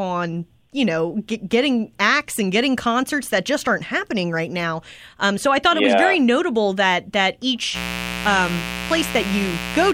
on you know, get, getting acts and getting concerts that just aren't happening right now. Um, so I thought it yeah. was very notable that that each um, place that you go